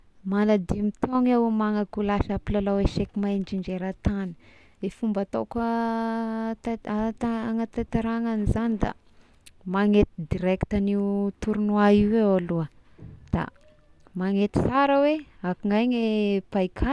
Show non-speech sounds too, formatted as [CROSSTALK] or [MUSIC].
Mana dimy tao iaho hiomanako ho lasa mpilalao eseky mahay indrindra eran-tagny, i fomba ataoko [HESITATION] ata-ant-anatanterahagna izany da magnety direct agnio tournois io eo iaho aloha, da magnety sara hoe aiko ai gny paik'ady,